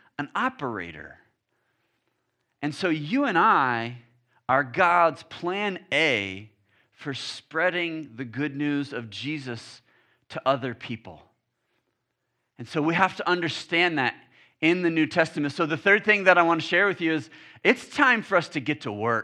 an operator. And so you and I are God's plan A for spreading the good news of Jesus to other people. And so we have to understand that in the New Testament. So the third thing that I want to share with you is it's time for us to get to work.